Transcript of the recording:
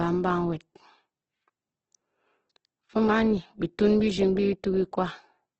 banwed, fum anyi byi tuun birding mbe byi tuu kikwa